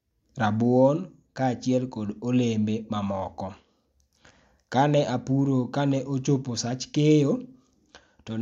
rabuon kaachile kod olembe ma moko. Ka ne a puro ka ne ochopo sach keyo to